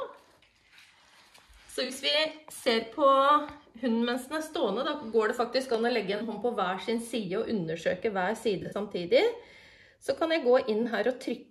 Så hvis vi ser på hunden mens den er stående, da går det faktisk an å legge en hånd på hver sin side og undersøke hver side samtidig. Så kan jeg gå inn her og trykke